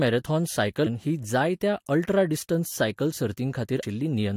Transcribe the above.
ultramarathon cycle ही जायत्या ultradistance cycle सर्तींखातीर आशिल्ली